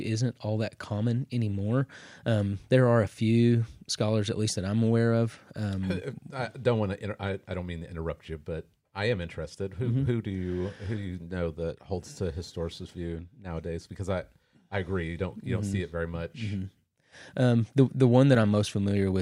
isn't all that common anymore um, there are a few scholars at least that i'm aware of um, i don't want to inter- I, I don't mean to interrupt you but I am interested. Who mm-hmm. who do you who do you know that holds to historicist view nowadays? Because I I agree you don't you don't mm-hmm. see it very much. Mm-hmm. Um, the the one that I'm most familiar with